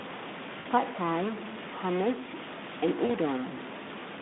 Pad Thai Hummus and Udon